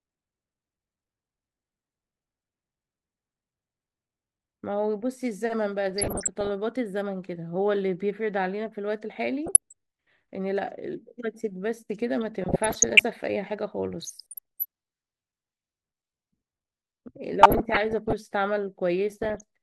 ما هو بصي الزمن بقى زي متطلبات الزمن كده هو اللي بيفرض علينا في الوقت الحالي ان لا دلوقتي بس كده ما تنفعش للأسف في اي حاجة خالص لو انت عايزة فرصة عمل كويسة